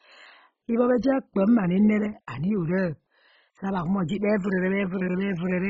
ibhobhe ja kpamine re ani horaa, saa bhahumoji bhe vurere, bhe evurere, bhe evurere